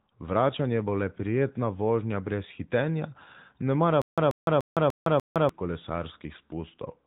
Vračanje bo le prijetna vožnja brez hitenja, ne maram kolesarskih spustov.